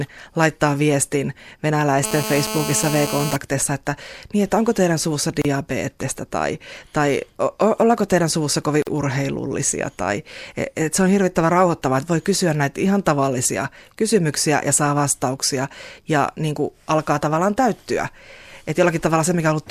laittaa viestin venäläisten Facebookissa V-kontakteissa, että niin, että onko teidän suvussa diabeettista tai, tai o- ollaanko teidän suvussa kovin urheilullisia tai e, et se on hirvittävän rauhoittavaa, että voi kysyä näitä ihan tavallisia kysymyksiä ja saa vastauksia ja niin kuin alkaa tavallaan täyttyä että jollakin tavalla se, mikä on ollut